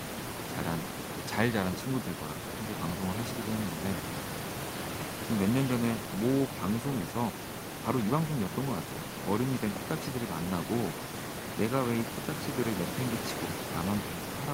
잘한 이제 잘 자란 친구들과 함께 방송을 하시기도 했는데 이 몇 년 전에 모 방송에서 바로 이 방송이었던 것 같아요. 어른이 된 코딱지들을 만나고 내가 왜 이 코딱지들을 내팽개치고 나만 보면서